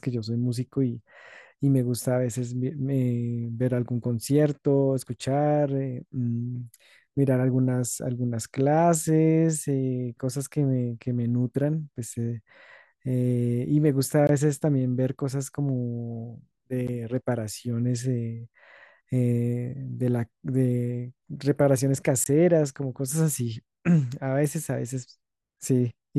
que yo soy músico y, y me gusta a veces mi- me- ver algún concierto, escuchar, eh, mm, mirar algunas, algunas clases, eh, cosas que me, que me nutran, pues... eh, eh, y me gusta a veces también ver cosas como de reparaciones, eh, eh, de la, de reparaciones caseras, como cosas así. A veces, a veces, sí. ¿Y